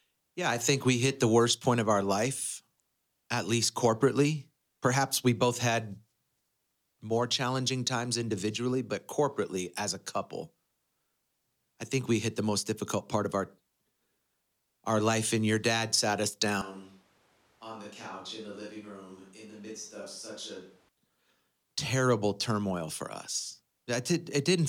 Yeah, I think we hit the worst point of our life, at least corporately. Perhaps we both had more challenging times individually, but corporately as a couple. I think we hit the most difficult part of our our life and your dad sat us down on the couch in the living room in the midst of such a terrible turmoil for us. That did, it didn't